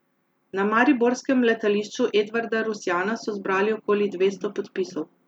Na mariborskem letališču Edvarda Rusjana so zbrali okoli dvesto podpisov.